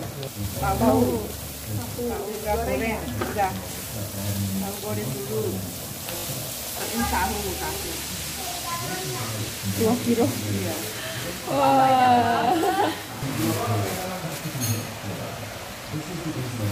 tahu tahu tahu goreng sudah tahu goreng dulu Insya Allah kasih. Dua kilo. Iya. Wah.